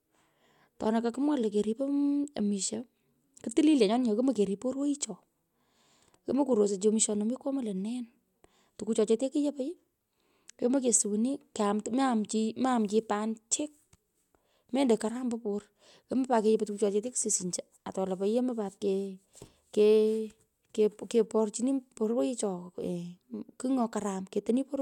tona kakumwaa lo keripo misha, ku tiliyo nyoni nyo yomo kerip porwoicho. Yomoi kurosoy chi mishonino mi kwomoi lo nen. Tukucho chote kuyopoi yomoi kesuwoni kyam, maam meaam chi paan chik, mendo karam ombo por: yomoi pat keyopoi tukucho chete kuresinyo, yomo pat keporchini porwoicho kigh nyo